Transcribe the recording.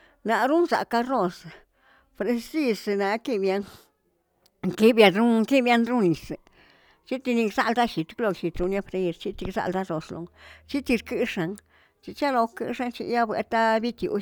naruꞌu zaka rroz, presisə nakeꞌn bian kibiarun kibiarun nisə, llitinisaꞌldallit ch'pno llit chonen freir lliti zaldaꞌdozlon llitizkix̱an chincharon keꞌx̱e'n chiyaa wetaꞌ bitiꞌu'ush,